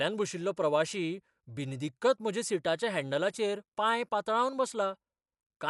बशिल्लो प्रवाशी बिनदिक्कत म्हज्या सिटाच्या हँडलांचेर पाय पातळावन बसला.